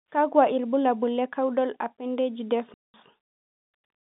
Kakwa ibulabul le caudal appendage deafness?